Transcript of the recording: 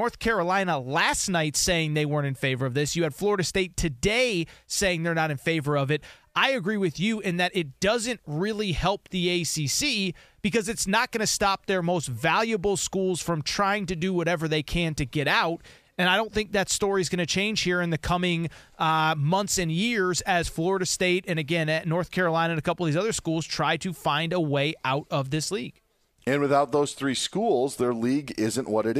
North Carolina last night saying they weren't in favor of this. You had Florida State today saying they're not in favor of it. I agree with you in that it doesn't really help the ACC because it's not going to stop their most valuable schools from trying to do whatever they can to get out. And I don't think that story is going to change here in the coming uh, months and years as Florida State and again at uh, North Carolina and a couple of these other schools try to find a way out of this league. And without those three schools, their league isn't what it